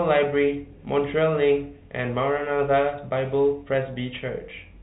Library Montreal LINK and Maranatha Bible Presby Church